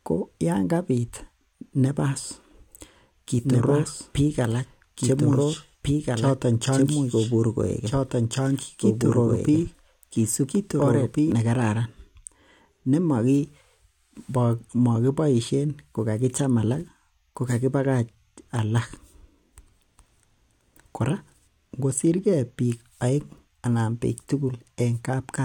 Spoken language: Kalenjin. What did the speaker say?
yan kabit nafas kitoror bik alak chemuch choton chon kikobur koik keny kitorori biik kisip oret nekararan nemakiboisien kokakicham alak kokakibakach alak. Kora ngosirgee biik oeng'u anan biik tugul en kapkasi